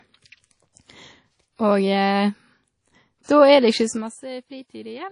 Og da er det ikke så masse fritid igjen.